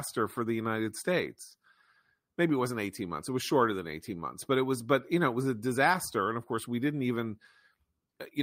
for the United States. Maybe it wasn't 18 months. It was shorter than 18 months, but it was, but you know, it was a disaster. And of course, we didn't even, uh, you